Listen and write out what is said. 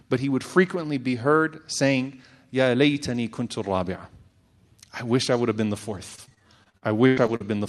But he would frequently be heard saying, Ya laytani rabi'a. I wish I would have been the fourth. I wish I would have been the